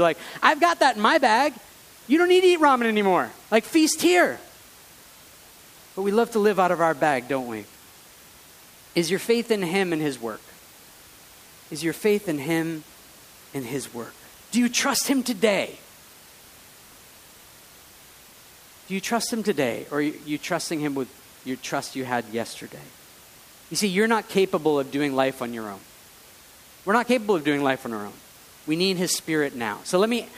Like, I've got that in my bag. You don't need to eat ramen anymore. Like, feast here. But we love to live out of our bag, don't we? Is your faith in Him and His work? Is your faith in Him and His work? Do you trust Him today? Do you trust Him today, or are you trusting Him with your trust you had yesterday? You see, you're not capable of doing life on your own. We're not capable of doing life on our own. We need His Spirit now. So let me